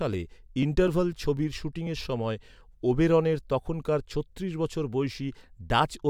সালে ‘ইন্টারভাল’ ছবির শুটিংয়ের সময় ওবেরনের তখনকার ছত্রিশ বছর বয়সি ডাচ